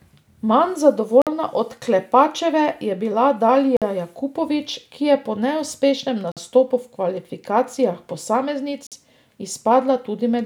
Manj zadovoljna od Klepačeve je bila Dalila Jakupović, ki je po neuspešnem nastopu v kvalifikacijah posameznic izpadla tudi med